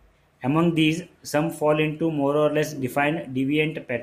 Among these, some fall into more-or-less defined deviant